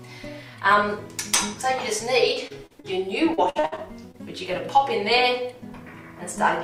Um, so you just need your new washer, which you're going to pop in there and start